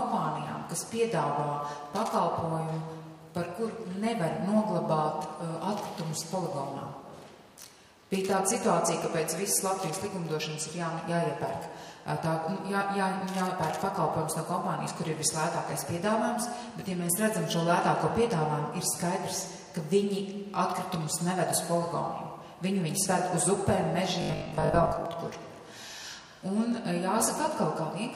kompānijām, kas piedāvā pakalpojumu, par kuru nevar noglabāt ah, atkritumus poligonā bija tāda situācija, ka pēc visas Latvijas likumdošanas ir jā, jāiepērk. Tā, nu, jā, jā, jāpērk pakalpojums no kompānijas, kur ir vislētākais piedāvājums, bet ja mēs redzam šo lētāko piedāvājumu, ir skaidrs, ka viņi atkritumus neved uz poligoniem. Viņi viņus ved uz upēm, mežiem vai vēl kaut kur. Un jāsaka atkal, kā